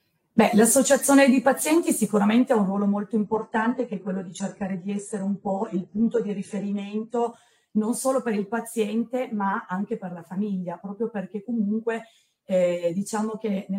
Beh, l'associazione di pazienti sicuramente ha un ruolo molto importante che è quello di cercare di essere un po' il punto di riferimento non solo per il paziente ma anche per la famiglia, proprio perché comunque eh, diciamo che nel